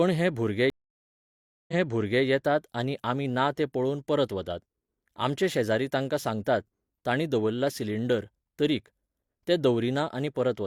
पण हे भुरगे येतात आनी आमी ना तें पळोवन परत वतात. आमचे शेजारी तांकां सांगतात, तांणी दवरला सिंलिडर, तरीक. ते दवरिना आनी परत